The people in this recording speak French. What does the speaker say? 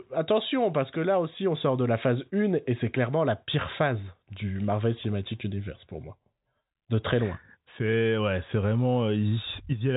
attention, parce que là aussi, on sort de la phase 1 et c'est clairement la pire phase du Marvel Cinematic Universe pour moi. De très loin. C'est, ouais, c'est vraiment, euh, ils, y